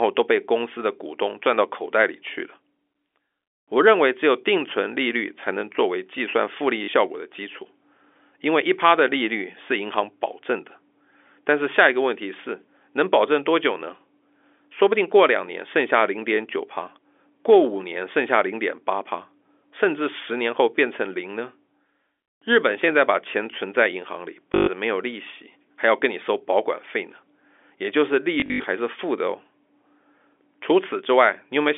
后都被公司的股东赚到口袋里去了。我认为只有定存利率才能作为计算复利效果的基础，因为一趴的利率是银行保证的。但是下一个问题是，能保证多久呢？说不定过两年剩下零点九趴，过五年剩下零点八趴，甚至十年后变成零呢？日本现在把钱存在银行里，不止没有利息，还要跟你收保管费呢，也就是利率还是负的哦。除此之外，你有没有